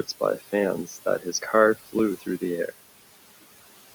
by fans that his car flew through the air.